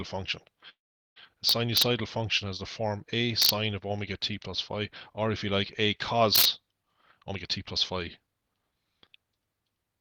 function. A sinusoidal function has the form a sine of omega t plus phi, or if you like, a cos omega t plus phi.